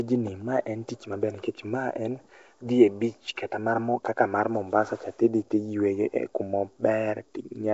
tijni, ma en tich maber, nikech ma en dhi e beach kata mar kaka mar Mombasa cha tidhi tiyueye e kumo ber tinyalo